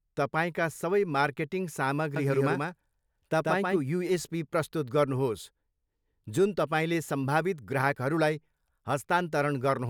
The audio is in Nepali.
तपाईँका सबै मार्केटिङ सामग्रीहरूमा तपाईँको युएसपी प्रस्तुत गर्नुहोस् जुन तपाईँले सम्भावित ग्राहकहरूलाई हस्तान्तरण